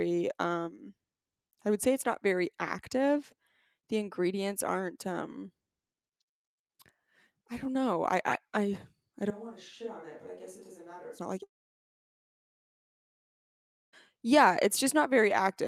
um, I would say it's not very active. The ingredients aren't, um, I don't know. I, I, I, I don't want to shit on it, but I guess it doesn't matter. It's not like yeah, it's just not very active.